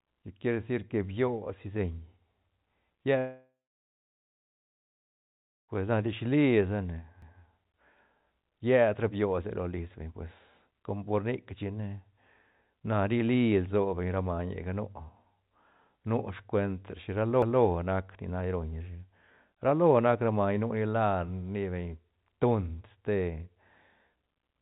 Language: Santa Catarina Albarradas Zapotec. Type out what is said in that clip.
chic quiere decir que bios sien llet pues na disli sa ne roet ra biose ro lis beñ pues com por nic chic ne na rili lso beñ ra mañega nu- nu scuen rashi ralo nac ni ruñ rashi ra lo nac ra maiñ nu ni la rni beñ ptunt ste